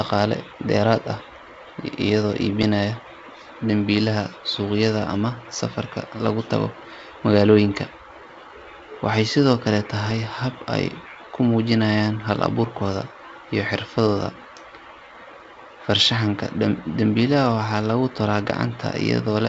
dhaqaale dheeraad ah iyagoo iibinaya dambiilaha suuqyada ama safarka lagu tago magaalooyinka. Waxay sidoo kale tahay hab ay ku muujiyaan hal-abuurkooda iyo xirfadooda farshaxanka. Dambiilaha waxaa lagu tolaa gacanta iyadoo la